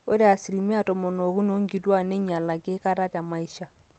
ore asilimia tomon ookuni oonkituaak neinyalaki aikata temaisha